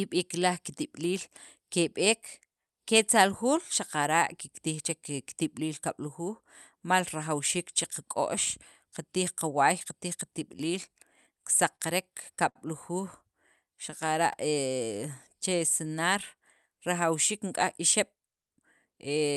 b'iik laj kitib'iliil keb'eek, ketzaljuul xaqara' kiktij chek kiki kitib'iliil kab'lujuuj, mal rajawxiik che qak'o'x, qatij qawaay, qatij qatib'iliil kisaqarek, kab'lujuj, xaqara' he che sanar, rajawxiik nik'aj ixeb', he